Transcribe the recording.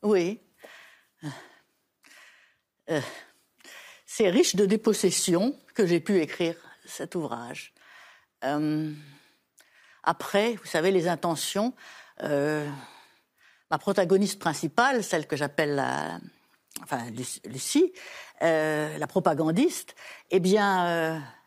Oui. Euh, euh, c'est riche de dépossessions que j'ai pu écrire cet ouvrage. Euh, après, vous savez, les intentions. ma protagoniste principale, celle que j'appelle la, enfin, Lucie, la propagandiste, eh bien